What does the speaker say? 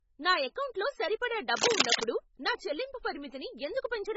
నా ఎకౌంటులో సరిపడా డబ్బు ఉన్నప్పుడు నా చెల్లింపు పరిమితిని ఎందుకు పెంచడం